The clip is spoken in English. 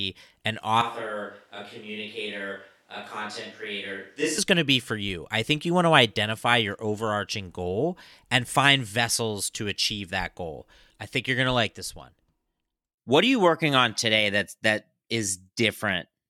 an author, a communicator, a content creator, this is going to be for you. I think you want to identify your overarching goal and find vessels to achieve that goal. I think you're going to like this one. What are you working on today that's that is different